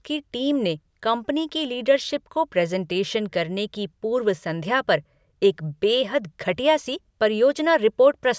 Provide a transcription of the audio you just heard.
उसकी टीम ने कंपनी की लीडरशिप को प्रेज़ेंटेशन करने की पूर्व संध्या पर एक बेहद घटिया सी परियोजना रिपोर्ट